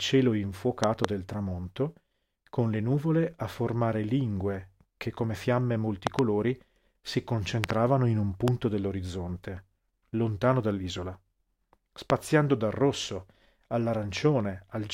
cielo infuocato del tramonto, con le nuvole a formare lingue che come fiamme multicolori si concentravano in un punto dell'orizzonte, lontano dall'isola, spaziando dal rosso all'arancione, al